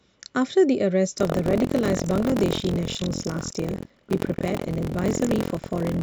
after the arrest of the radicalised Bangladeshi nationals last year we prepared an advisory for foreign